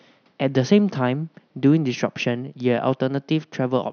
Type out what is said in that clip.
at the same time during disruption you have alternative travel